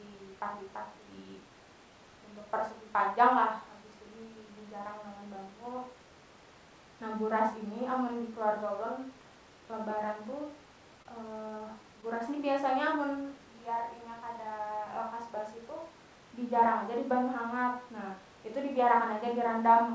dilipat- lipat jadi bentuk persegi panjang lah habis tu dijarang dengan banyu nah buras ini amun dikeluarga ulun lebaran tu buras ni biasanya amun biar inya kada lakas basi tu dijarang aja di banyu hangat na itu dibiar akan aja dirandam